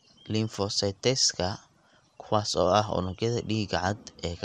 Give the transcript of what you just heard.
Lymphocyteska, kuwaas oo ah unugyada dhiiga cad ee ka